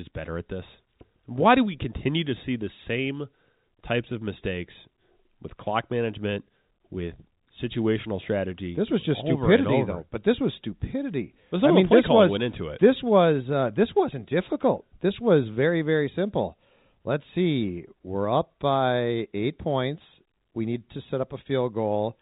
better at this? Why do we continue to see the same types of mistakes with clock management, with situational strategy. This was just stupidity, though. But this was stupidity. I mean, this was went into it. This was uh, this wasn't difficult. This was very very simple. Let's see. We're up by eight points. We need to set up a field goal.